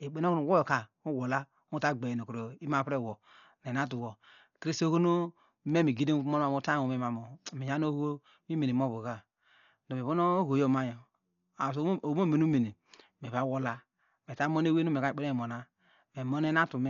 ikpenokunu woka muwola mute gbeynu imoavrewo enatuwo kress ohonu memgidmunom utanywome mam myram oho imeneimovuka do mevon ohoyoma as oweymomeneumen mivawola metamon eweyvivi nu mekpe memmo enatune